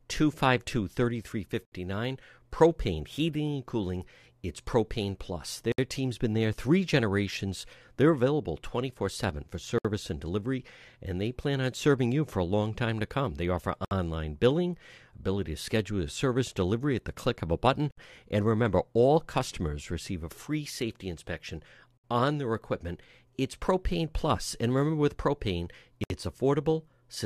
252 3359. Propane Heating and Cooling. It's Propane Plus. Their team's been there three generations. They're available 24 7 for service and delivery, and they plan on serving you for a long time to come. They offer online billing, ability to schedule a service delivery at the click of a button, and remember, all customers receive a free safety inspection on their equipment. It's Propane Plus, and remember with propane, it's affordable,